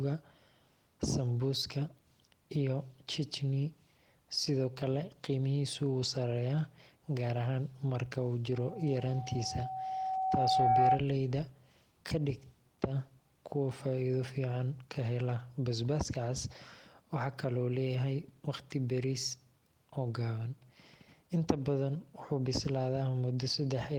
sambusa, iyo chutney. Sidoo kale, qiimihiisu wuu sareeyaa gaar ahaan marka uu jiro yaraantiisa, taas oo beeraleyda ka dhigta kuwo faa’iido fiican ka hela. Basbaska cas wuxuu kaloo leeyahay waqti beeris oo gaaban – inta badan wuxuu bislaadaa muddo 3